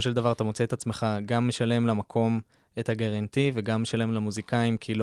של דבר אתה מוצא את עצמך גם משלם למקום את הגרנטי, וגם משלם למוזיקאים, כי לא